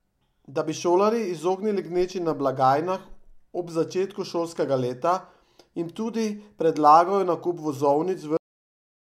Da bi šolarji izognili gneči na blagajnah ob začetku šolskega leta, jim tudi predlagajo nakup vozovnic v